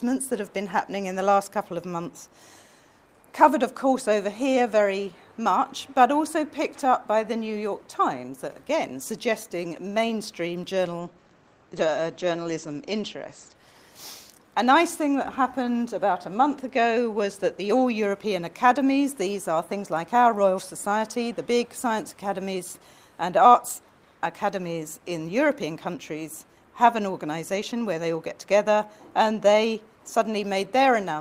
that have been happening in the last couple of months. Covered, of course, over here very much, but also picked up by the New York Times, again suggesting mainstream journal, uh, journalism interest. A nice thing that happened about a month ago was that the all European academies, these are things like our Royal Society, the big science academies and arts academies in European countries, have an organisation where they all get together and they suddenly made their